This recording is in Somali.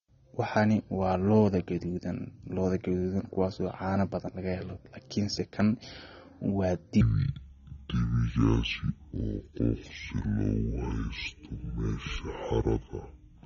Waxani wa looda qadudaan, looda qadudaan kuwasi po canaa badan lagaxelo, lakin see kan wa diwii, diwiigasi oo qoqsi loguxaysto mesha xarada